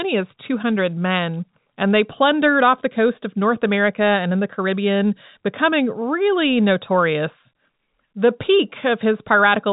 many as 200 men, and they plundered off the coast of North America and in the Caribbean, becoming really notorious. The peak of his piratical